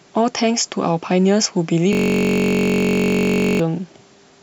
all thanks to our pioneers who believed